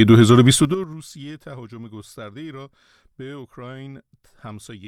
2022 روسیه تهاجم گسترده ای را به اوکراین همسایه